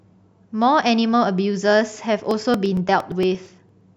more animal abusers have also been dealt with